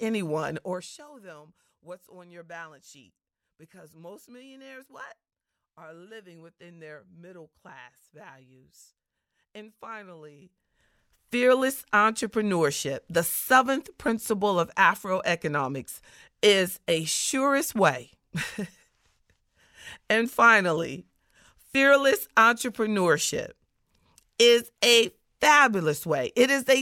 anyone or show them what's on your balance sheet. Because most millionaires, what? Are living within their middle class values. And finally, fearless entrepreneurship, the seventh principle of Afro economics, is a surest way. and finally, fearless entrepreneurship is a fabulous way. It is a